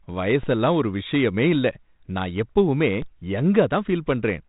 வயசெல்லாம் ஒரு விஷயமே இல்ல. நான் எப்போவுமே யங்கா தான் ஃபீல் பண்றேன்.